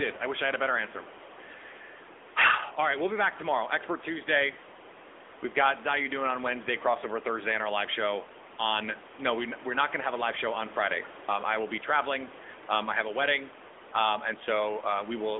did. I wish I had a better answer. All right, we'll be back tomorrow. Expert Tuesday. We've got Zayu doing on Wednesday, crossover Thursday, and our live show on. No, we, we're not going to have a live show on Friday. Um, I will be traveling. Um, I have a wedding. Um, and so uh, we will